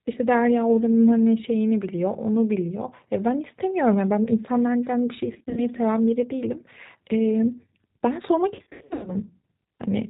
işte Derya oranın hani şeyini biliyor, onu biliyor. E, ben istemiyorum ya ben insanlardan bir şey istemeyi seven biri değilim. Ee, ben sormak istemiyorum. Hani